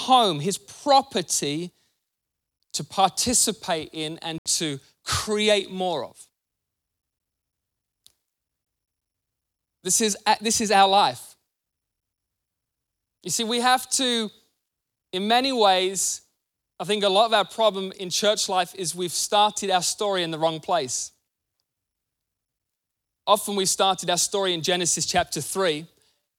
home, his property to participate in and to create more of. This is, uh, this is our life. You see, we have to, in many ways, I think a lot of our problem in church life is we've started our story in the wrong place. Often we started our story in Genesis chapter 3,